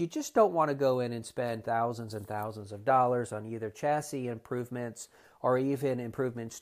you just don't want to go in and spend thousands and thousands of dollars on either chassis improvements or even improvements